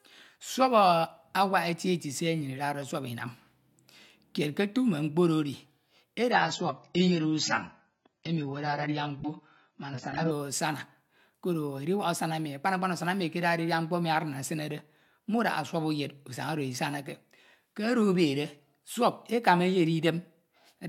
Swọp awak eti eti se nnyin Idade Isup Ida Inam. Kied k’otu mme mkpo odo edi eda suọp eyed usan emi owu adade adia mkpo mak usan odo asana koro ediwak usan emi kpan akpan usan emi ekedade edia mkpo emi adian esinede, mudaha suọp uyed, usana odo Isanake. Ke oro ebede, suọp ekama eyed Idem,